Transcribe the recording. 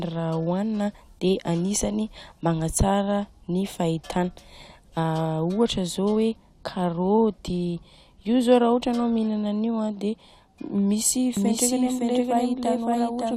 raha ohanina dia agnisany magnatsara ny fahitana, ohatra zô e karôty. Io zô raha ohatra anô minana anio dia misy fentrekany aminy fahitanô raha ohatra